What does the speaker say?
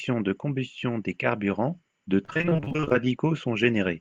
de combustion des carburants, de très nombreux radicaux sont générés.